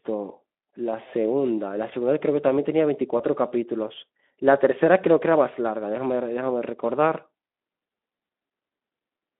Esto, la segunda. La segunda creo que también tenía 24 capítulos. La tercera creo que era más larga. Déjame, déjame recordar.